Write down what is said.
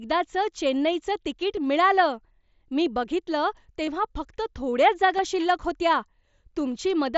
एकदाचं चेन्नईचं तिकीट मिळालं. मी बघितलं तेव्हा फक्त थोड्याच जागा शिल्लक होत्या. तुमची मदत